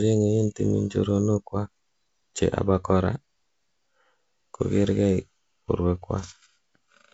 kochengei en timin choronokwak, che abakora kogergei borwekwak